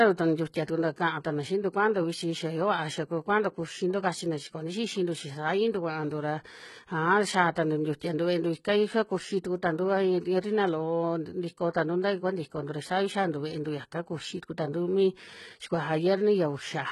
ra vituu nintiutia tukuntu a ka'a tana xiintu, kuanto vichi xia yo vaa, xa ku kuanto kuxinto kachina chi koó ni xixintu chi saa intu kuantu ra, aja xiaa tantu ntiutiantu ve'entu ikai saa kuxi tuku tantu a iin harina loo ntiko tantu ta ya kua ntikontu ra, savi xiantu ve'entu yaka kuxi tuku tantu mii xikuaja yierni ya uxa,